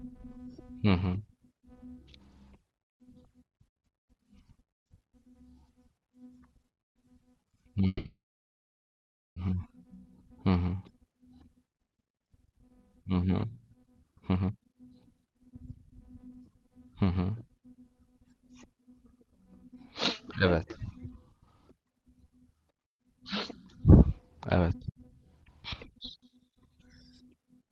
Hı hı. Hı hı. Hı hı. Hı hı. Hı hı. Hı hı. Evet, evet.